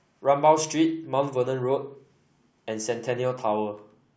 Rambau Street Mount Vernon Road and Centennial Tower